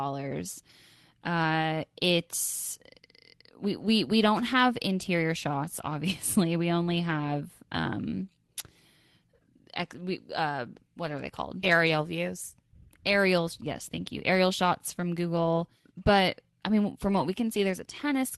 dollars. It's we, we we don't have interior shots. Obviously, we only have um, ex- we uh, what are they called? Aerial views. Aerial, yes, thank you. Aerial shots from Google, but I mean, from what we can see, there's a tennis